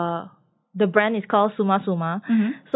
uh, the brand is called Suma Suma. Mm-hmm. So